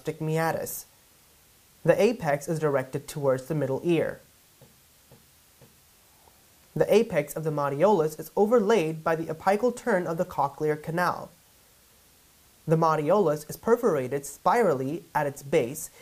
meatus. The apex is directed towards the middle ear. The apex of the modiolus is overlaid by the apical turn of the cochlear canal. The modiolus is perforated spirally at its base